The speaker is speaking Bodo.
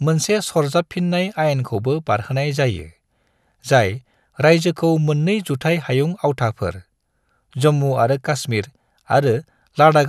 मोनसे सरजाबफिन्नाय आइनखौबो बारहोनाय जायो, जाय रायजोखौ मोन्नै जुथाइ हायुं आवथाफोर, जम्मु आरो कासमिर आरो लद्दाखआव